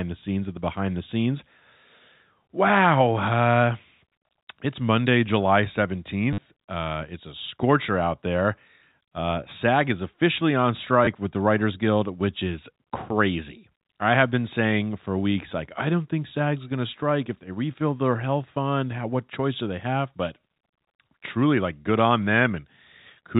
the scenes of the behind the scenes. Wow. Uh, it's Monday, July 17th. Uh, it's a scorcher out there. Uh, SAG is officially on strike with the Writers Guild, which is crazy. I have been saying for weeks, like, I don't think SAG's going to strike. If they refill their health fund, how, what choice do they have? But truly, like, good on them. And